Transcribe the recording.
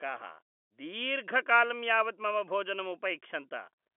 दीर्घकालं यावत् मम भोजनं उपैक्ष्न्त